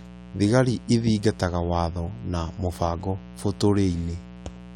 Thigari ithingataga watho na mũbango bũtũri-inĩ